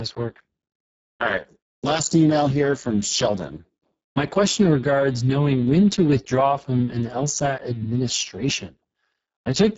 nice work. All right, Last email here from Sheldon. My question regards knowing when to withdraw from an LSAT administration. I took